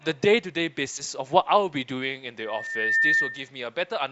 the day to day basis of what I would be doing in the office this will give me a better